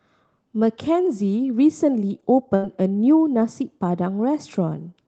Mackenzie recently opened a new Nasi Padang restaurant